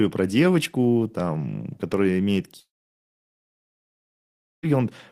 про девочку, там, которая имеет итоге он